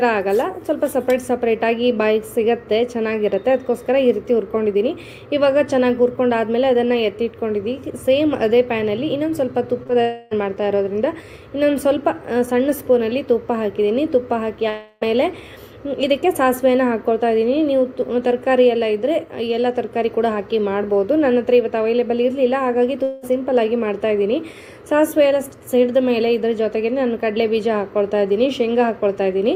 ಆಗಲ್ಲ ಸ್ವಲ್ಪ ಸಪ್ರೇಟ್ ಸಪ್ರೇಟಾಗಿ ಬಾಯಿಗೆ ಸಿಗತ್ತೆ ಚೆನ್ನಾಗಿರುತ್ತೆ ಅದಕ್ಕೋಸ್ಕರ ಈ ರೀತಿ ಹುರ್ಕೊಂಡಿದ್ದೀನಿ ಇವಾಗ ಚೆನ್ನಾಗಿ ಹುರ್ಕೊಂಡಾದಮೇಲೆ ಅದನ್ನು ಎತ್ತಿಟ್ಕೊಂಡಿದ್ದೀನಿ ಸೇಮ್ ಅದೇ ಪ್ಯಾನಲ್ಲಿ ಇನ್ನೊಂದು ಸ್ವಲ್ಪ ತುಪ್ಪದಲ್ಲೇ ನಾನು ಮಾಡ್ತಾ ಇರೋದ್ರಿಂದ ಇನ್ನೊಂದು ಸ್ವಲ್ಪ ಸಣ್ಣ ಸ್ಪೂನಲ್ಲಿ ತುಪ್ಪ ಹಾಕಿದ್ದೀನಿ ತುಪ್ಪ ಹಾಕಿ ಆದಮೇಲೆ ಇದಕ್ಕೆ ಸಾಸಿವೆನ ಹಾಕ್ಕೊಳ್ತಾ ಇದ್ದೀನಿ ನೀವು ತರಕಾರಿ ಎಲ್ಲ ಇದ್ದರೆ ಎಲ್ಲ ತರಕಾರಿ ಕೂಡ ಹಾಕಿ ಮಾಡ್ಬೋದು ನನ್ನ ಹತ್ರ ಇವತ್ತು ಅವೈಲೇಬಲ್ ಇರಲಿಲ್ಲ ಹಾಗಾಗಿ ಸಿಂಪಲ್ಲಾಗಿ ಇದ್ದೀನಿ ಸಾಸಿವೆ ಎಲ್ಲ ಸಿಡಿದ ಮೇಲೆ ಇದರ ಜೊತೆಗೆ ನಾನು ಕಡಲೆ ಬೀಜ ಹಾಕ್ಕೊಳ್ತಾ ಇದ್ದೀನಿ ಶೇಂಗಾ ಹಾಕ್ಕೊಳ್ತಾ ಇದ್ದೀನಿ